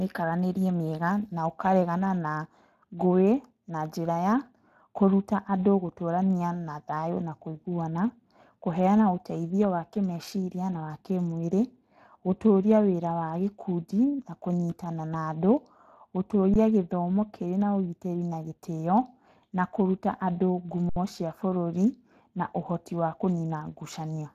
mĩikaranĩrie mĩega, na ũkaregana na ngũĩ na njĩra ya kũruta andũ gũtũrania na thayũ na kũiguana, kũheana ũteithio wa kĩmeciria na wa kĩmwĩrĩ, gũtũria wĩra wa gĩkundi, na kũnyitana na andũ, gũtũria gĩthomo kĩrĩ na ũgitĩri na gĩtĩo, na kũruta andũ ngumo cia bũrũri na ũhoti wa kũnina ngucanio.